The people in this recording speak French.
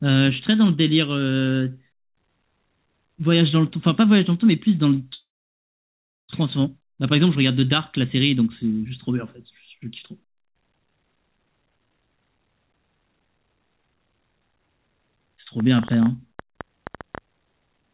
euh, je suis très dans le délire euh, voyage dans le temps, enfin pas voyage dans le temps, mais plus dans le truc trop en ce moment. Bah, par exemple, je regarde The Dark, la série, donc c'est juste trop bien en fait. Je, je kiffe trop. C'est trop bien après, hein.